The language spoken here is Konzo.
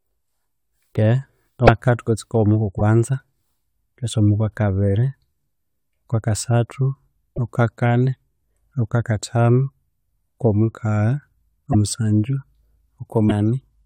Keghe omwaka thukastukawo omwa kokubanza, ethwasa omo kwakabiri, okwa kasathu, okwa kani, okwa kathanu, okwa omukagha, omusangyu, okwa omuanani,